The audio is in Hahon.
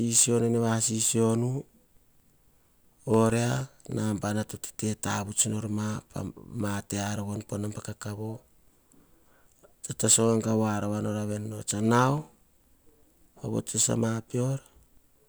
vasisio nene vasisio wu. Nabana to tete tavuts norma pamosina pa namba kakavo. Tasogaga voa ro vavini